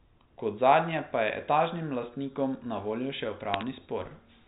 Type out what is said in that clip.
Kot zadnje pa je etažnim lastnikom na voljo še upravni spor.